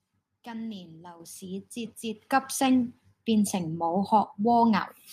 近年樓市節節急升，變成無殼蝸牛